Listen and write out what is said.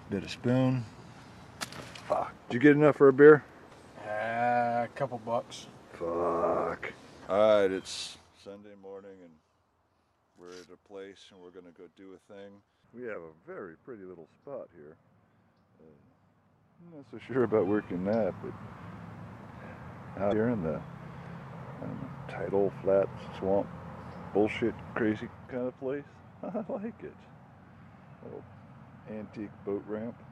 Bit of spoon. Fuck. Did you get enough for a beer? Uh, a couple bucks. Fuck. Alright, it's Sunday morning and we're at a place and we're going to go do a thing. We have a very pretty little spot here. Uh, I'm not so sure about working that, but out here in the um, tidal, flat, swamp, bullshit, crazy kind of place, I like it. Little antique boat ramp.